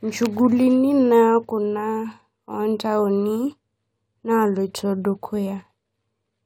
nchugulini naa etaun kuna naloito dukuya